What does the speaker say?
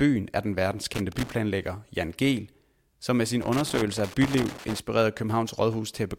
byen er den verdenskendte byplanlægger Jan Gehl, som med sin undersøgelse af byliv inspirerede Københavns Rådhus til at